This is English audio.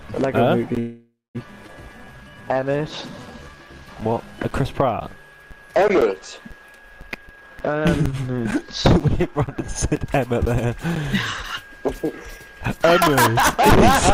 The Lego movie. Emmet. What? A Chris Pratt? Emmet! Um. Weird Brandon said Emmet there. Emmet! He